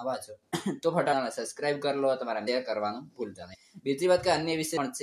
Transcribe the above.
નવા છો તો ફટાફટ ચેનલને સબસ્ક્રાઇબ કરી લો તમારા શેર કરવાનું ભૂલતા બીજી વાત કે અન્ય વિશે પણ છે